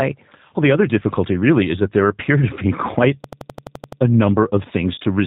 Well, the other difficulty really is that there appear to be quite a number of things to